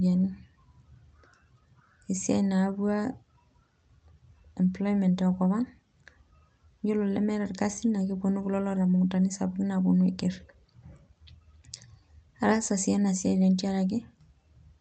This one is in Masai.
iropiyiani, esiai nayaua cs employment tekop ang ,iyiolo lemetaa irkasin naa keponu kulo loota imukuundani sapukun aiger. Ataasa sii enasiai tengaraki